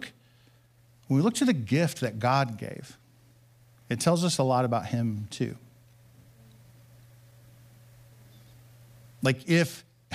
when we look to the gift that God gave, it tells us a lot about Him too. Like if